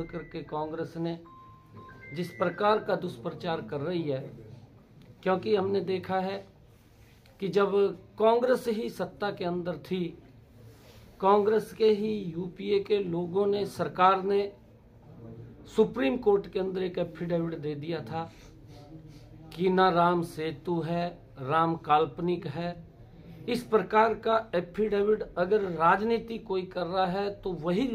करके कांग्रेस ने जिस प्रकार का दुष्प्रचार कर रही है क्योंकि हमने देखा है कि जब कांग्रेस ही सत्ता के अंदर थी कांग्रेस के ही यूपीए के लोगों ने सरकार ने सुप्रीम कोर्ट के अंदर एक एफिडेविट दे दिया था कि ना राम सेतु है राम काल्पनिक है इस प्रकार का एफिडेविट अगर राजनीति कोई कर रहा है तो वही